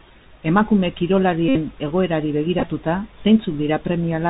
Emakume kirolarien egoerari begiratuta, zeintzuk dira premia